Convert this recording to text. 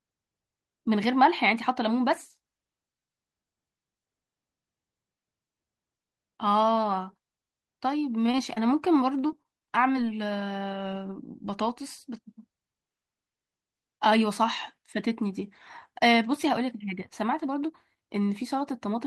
من غير ملح يعني انت حاطه ليمون بس اه طيب ماشي انا ممكن برضو اعمل آه، بطاطس بت... ايوه صح فاتتني دي آه بصي هقولك على حاجه سمعت برضو ان في سلطه الطماطم